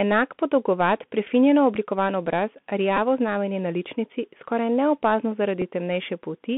Enak podolgovat, prefinjeno oblikovan obraz, rjavo znamenje na ličnici, skoraj neopazno zaradi temnejše polti,